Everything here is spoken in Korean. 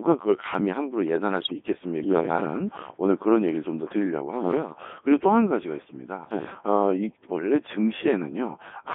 누가 그걸 감히 함부로 예단할 수 있겠습니까만은 예. 오늘 그런 얘기를 좀 더 드리려고 하고요. 아. 그리고 또 한 가지가 있습니다. 예. 어, 이 원래 증시에는요